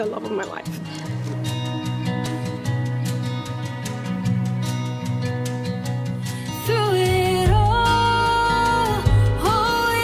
the love of my life.